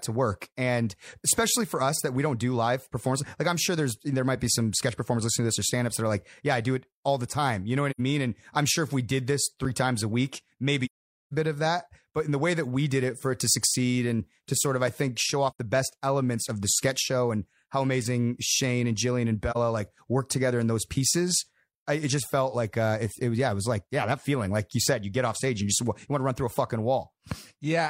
to work, and especially for us that we don't do live performance. Like I'm sure there's there might be some sketch performers listening to this or stand-ups that are like, yeah, I do it all the time. You know what mean? And I'm sure if we did this three times a week, maybe bit of that. But in the way that we did it for it to succeed and to sort of I think show off the best elements of the sketch show and how amazing Shane and Jillian and Bella like work together in those pieces I, it just felt like uh, it, it was yeah, it was like yeah, that feeling. Like you said, you get off stage and you just you want to run through a fucking wall. Yeah,